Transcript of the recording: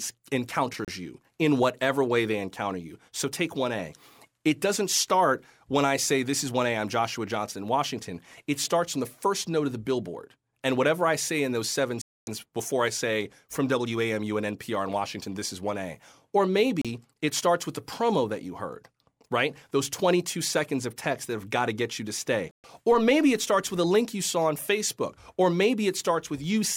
encounters you in whatever way they encounter you. So take 1A. It doesn't start when I say, This is 1A, I'm Joshua Johnson in Washington. It starts on the first note of the billboard. And whatever I say in those seven seconds before I say from WAMU and NPR in Washington, this is 1A. Or maybe it starts with the promo that you heard right? Those 22 seconds of text that have got to get you to stay. Or maybe it starts with a link you saw on Facebook. Or maybe it starts with you